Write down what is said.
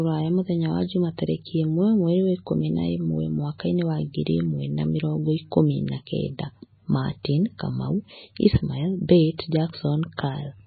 rũraya, mũthenya wa Jumaa tarĩki ĩmwe, mweri wa ikũmi na ĩmwe, mwakainĩ wa ngiri ĩmwe na mĩrongo ikũmi na kenda: Martin, Kamau, Ismail, Bate, Jackson, Karl.